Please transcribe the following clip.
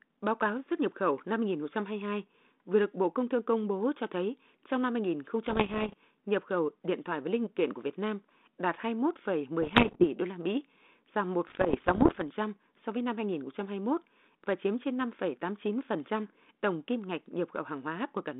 Báo cáo xuất nhập khẩu năm 2022 vừa được Bộ Công Thương công bố cho thấy trong năm 2022, nhập khẩu điện thoại và linh kiện của Việt Nam đạt 21,12 tỷ đô la Mỹ, giảm 1,61% so với năm 2021 và chiếm trên 5,89% tổng kim ngạch nhập khẩu hàng hóa của cả